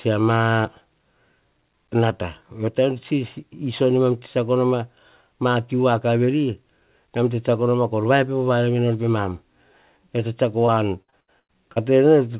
tsiama nata iso namam tsetseako noma, ma kiu vakav veri, nemam tsetsiako noma nor vavaepo vavia enor pemam. Keara tsa tsiako voani.